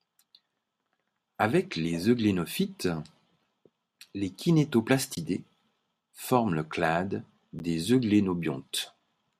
Avec les euglénophytes, les Kinétoplastidés forment le clade des Euglénobiontes.